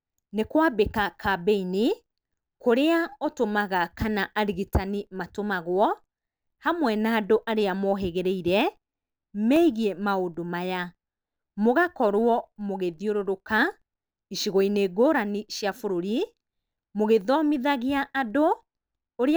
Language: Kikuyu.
nĩ kwambĩka kambĩini kũrĩa ũtũmaga kana, arigitani matũmagwo hamwe na andũ arĩa mohĩgĩrĩire megiĩ maũndũ maya. Mũgakorwo mũgĩthiũrũruka icigo-inĩ ngũrani cia bũrũri, mũgĩthomithagia andũ ũrĩa